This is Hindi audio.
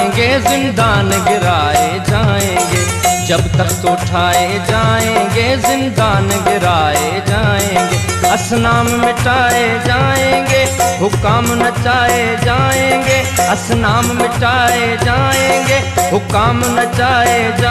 जिंदान गिराए जाएंगे जब तख्त उठाए जाएंगे जिंदान गिराए जाएंगे असनाम मिटाए जाएंगे हुकाम नचाए जाएंगे असनाम मिटाए जाएंगे हुकाम नचाए